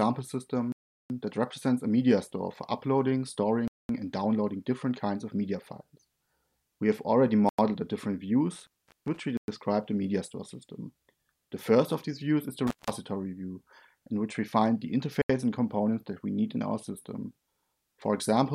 example system that represents a media store for uploading, storing, and downloading different kinds of media files. We have already modeled the different views which we describe the media store system. The first of these views is the repository view, in which we find the interface and components that we need in our system. For example,